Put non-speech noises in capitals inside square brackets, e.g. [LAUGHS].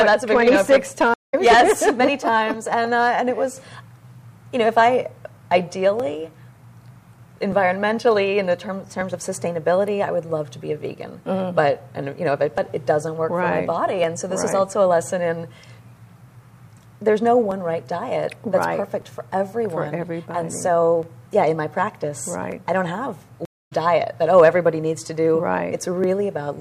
that's a big 26 times? Yes, [LAUGHS] many times. And, uh, and it was, you know, if I, ideally, environmentally in the term, terms of sustainability i would love to be a vegan mm. but and you know but, it doesn't work right. for my body and so this right. is also a lesson in there's no one right diet that's right. perfect for everyone for everybody. and so yeah in my practice right. i don't have diet that oh everybody needs to do right it's really about